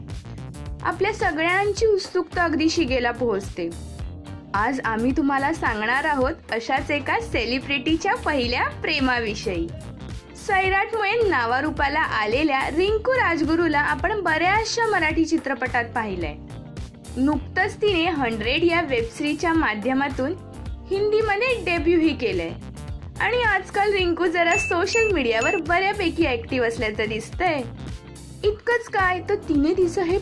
आपल्या सगळ्यांची उत्सुकता अगदी शिगेला पोहोचते आज आम्ही तुम्हाला सांगणार आहोत अशाच एका सेलिब्रिटीच्या पहिल्या प्रेमाविषयी नावा नावारूपाला आलेल्या रिंकू राजगुरूला आपण बऱ्याचशा मराठी चित्रपटात पाहिलंय नुकतंच तिने हंड्रेड या सिरीजच्या माध्यमातून हिंदीमध्ये डेब्यूही केलंय आणि आजकाल रिंकू जरा सोशल मीडियावर बऱ्यापैकी ऍक्टिव्ह असल्याचं दिसतंय इतकंच काय तर तिने तिचं हे